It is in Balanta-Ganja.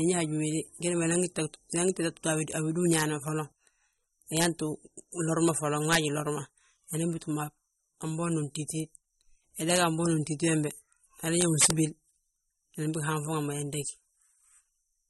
ndu uhaji wéde. Gwili ma unan gi títa yaata a wédu uñaane ma falon, uyaanti ulor folon, uwaaji ulor ma. Unan bi bitúm mo a bondu untíiti, udaga a bondu utíiti wembe, unan yaa unsibil, unan dúwaanŧe unan dagi.